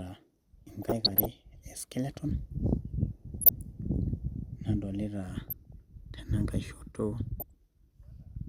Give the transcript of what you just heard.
inkaek are e skeleton, nadolita tenankae shoto